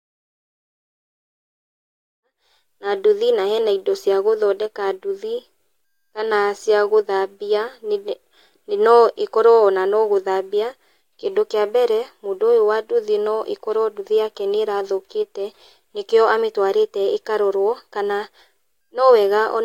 ngacoka ngona hena makanika na nduthi na hena indo cia gũthondeka nduthi, hena cia gũthambia no ĩkorwo ona no gũthambia. Kĩndũ kĩa mbere mũndũ ũyũ wa nduthi no ĩkorwo nduthi yake nĩ ĩrathũkĩte nĩkĩo amĩtũarĩte ĩkarorũo kana no wega ona